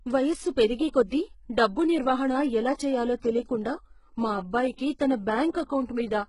వయస్సు పెరిగేకొద్దీ డబ్బు నిర్వహణ ఎలా చెయ్యాలో తెలీకుండా మా అబ్బాయికి తన బ్యాంకు ఎకౌంటు మీద